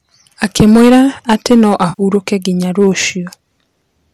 Akĩmwĩra atĩ no ahurũke nginya rũcio.